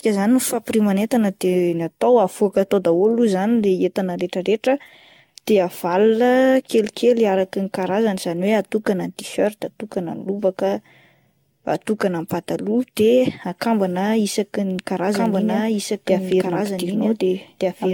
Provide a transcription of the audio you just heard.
zany ny fampirimana entana de ny atao avoaka tao daholo lo zagny ny entana retraretra ah de avalina kelikely araka ny karazany izany hoe atokana ny tiserta atokana ny lobaka atokana ny pataloha de akambana isaky ny karazany iny ah de averina ampidirina ao de amin'ny